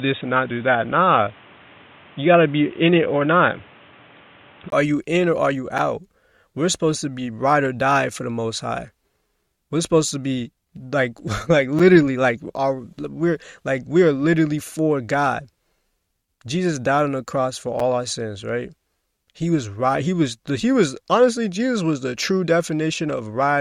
this and not do that. Nah. You got to be in it or not. Are you in or are you out? We're supposed to be ride or die for the Most High. We're supposed to be like like literally like our we're like we're literally for God. Jesus died on the cross for all our sins, right? He was right. He was the, he was honestly Jesus was the true definition of ride